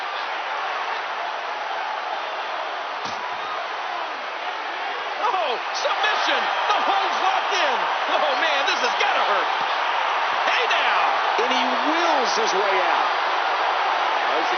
Oh, submission! The hold's locked in! Oh, man, this has got to hurt way down. And he wills his way out. he the